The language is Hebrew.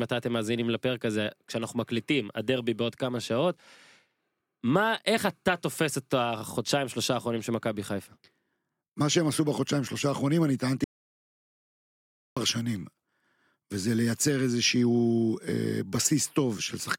מתי אתם מאזינים לפרק הזה, כשאנחנו מקליטים, הדרבי בעוד כמה שעות. מה, איך אתה תופס את החודשיים שלושה האחרונים של מכבי חיפה? מה שהם עשו בחודשיים שלושה האחרונים, אני טענתי מספר שנים. וזה לייצר איזשהו אה, בסיס טוב של שחקני